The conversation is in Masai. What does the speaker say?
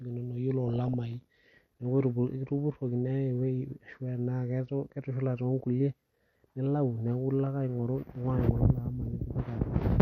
nonok, iyiolou ilamai. Neeku ore orkekun likitupurroki neyai ewoi ashu ena ketushulate onkulie nilau neku ilo ake aing'oru kulo amai